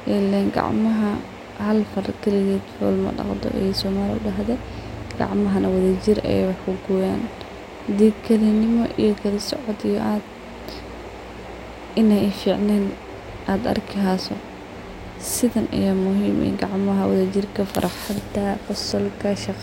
ileen qacamaha haal faar kaligeed fool madagdo aay somaliidha dahda qacmahana wadha jiir ay wax kugooyan hadii kalinimo iyo kalasocood aad inay isjecleen ad arki hyso sidhan aya muhiim eeh inay qacmaha wadajirka, faraxsantaha, qosolka,